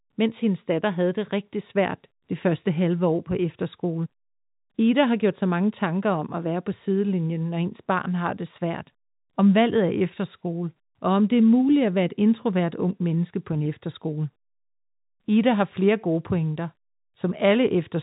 mens hendes datter havde det rigtig svært det første halve år på efterskole. Ida har gjort så mange tanker om at være på sidelinjen, når ens barn har det svært, om valget af efterskole, og om det er muligt at være et introvert ungt menneske på en efterskole. Ida har flere gode pointer, som alle